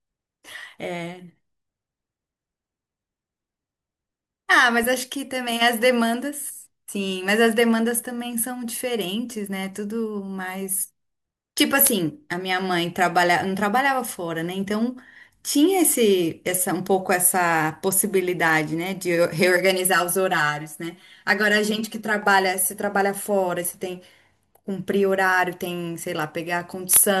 é. Ah, mas acho que também as demandas. Sim, mas as demandas também são diferentes, né? Tudo mais Tipo assim, a minha mãe trabalha, não trabalhava fora, né? Então tinha esse, essa, um pouco essa possibilidade, né, de eu reorganizar os horários, né? Agora a gente que trabalha, se trabalha fora, se tem que cumprir horário, tem, sei lá, pegar a condição,